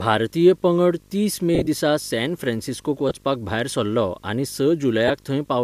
भारतीय पंगड तीस मे दिसा सॅन फ्रांसिस्कोक वचपाक भायर सरलो आनी स जुलयाक थंय पावलो.